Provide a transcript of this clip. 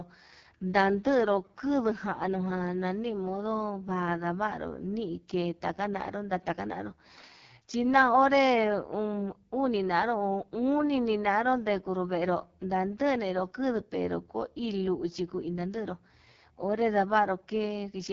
ndadero kunuu januján nanimodo va'a ndavanru nii tekananro nataka kanaro chi na onre uun uninaru oun uninaru ndetunru venró, ndandenero kunduu pero ko inuchi kuin nadero onré ndavaru ke'e